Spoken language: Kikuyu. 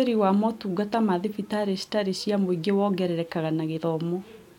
wa motungata ma thibitarĩ citarĩ cia mũingĩ wongererekaga na gĩthomo